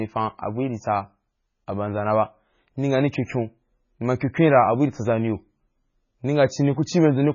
nii fan abuí ri tsa abomʒa na ba ni nga ni kyin kyun nima kyin kain ra abui ri tsaʒa niyo ni nga chini ku chibenb ʒun ni